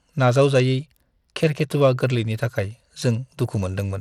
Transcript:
नाजावजायै खेरखेथुवा गोरलैनि थाखाय जों दुखु मोनदोंमोन।